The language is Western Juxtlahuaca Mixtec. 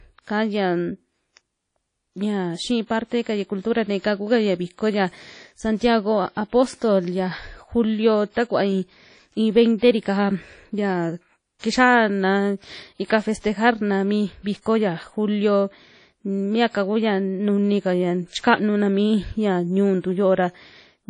ka yia yia xii parte ka ya cultura teka kuka ya viko ya santiago apostol ya julio takuva i'i veinteri'ka yia kixiana ika festejar'na mi viko ya julio unmiaka ya nuni kaya chikanuna mii ya ñu'untu yo'o ra